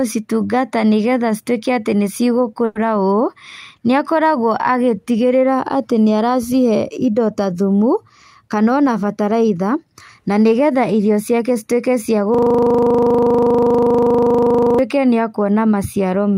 gũcitungata nĩgetha cituĩke atĩ nĩ cigũkũra ũũ, nĩ akoragwo agĩtigĩrĩra atĩ nĩ aracihe indo ta thumu, kana ona bataraitha, na nĩ getha irio ciake cituĩke ciagũkũra atuĩke nĩ ekuona maciaro